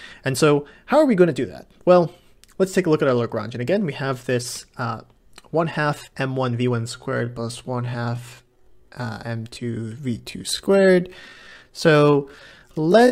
And so how are we going to do that? Well, let's take a look at our Lagrangian. Again, we have this uh, 1 half m1 v1 squared plus 1 half uh, m2 v2 squared. So let